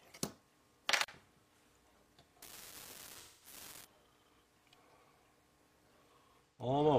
almost